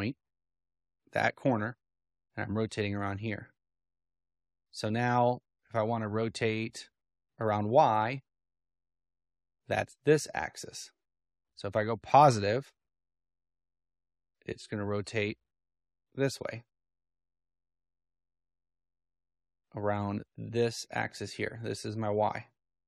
that corner, and I'm rotating around here. So now if I want to rotate around Y, that's this axis. So if I go positive, it's going to rotate this way around this axis here. This is my Y.